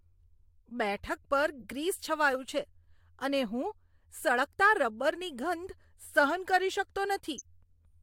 બેઠક પર ગ્રીસ છવાયું છે અને હું સળગતા રબરની ગંધ સહન કરી શકતો નથી.